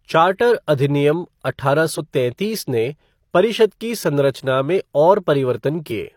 Charter अधिनियम अठारह सौ तैंतीस ने परिषद् की संरचना में और परिवर्तन किए।